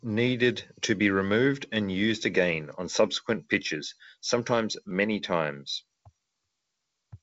needed to be removed and used again on subsequent pitches, sometimes many times.